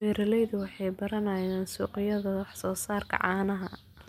Beeraleydu waxay baranayaan suuqyada wax soo saarka caanaha.